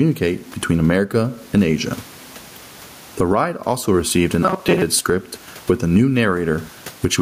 communicate between America and Asia. The ride also received an updated script with a new narrator, which we